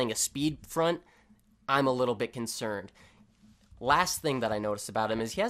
a speed front, I'm a little bit concerned. Last thing that I noticed about him is he has